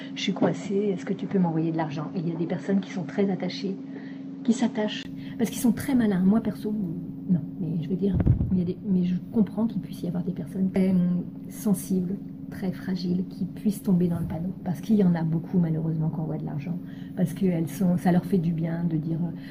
je suis coincée, est-ce que tu peux m'envoyer de l'argent il y a des personnes qui sont très attachées, qui s'attachent, parce qu'ils sont très malins. Moi, perso, non, mais je veux dire, il y a des, mais je comprends qu'il puisse y avoir des personnes euh, sensibles, très fragiles, qui puissent tomber dans le panneau. Parce qu'il y en a beaucoup, malheureusement, qui envoient de l'argent. Parce que elles sont, ça leur fait du bien de dire